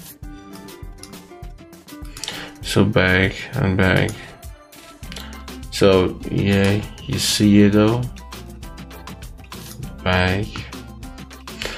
So back and back. So yeah, you see it though. Back.